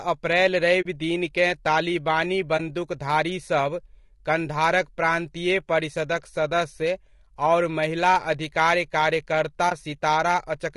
अप्रैल रवि दिनकेँ तालिबानी बन्दूकधारीसभ, कन्धारक प्रान्तीय परिषदक सदस्य आओर महिला अधिकार कार्यकर्ता सितारा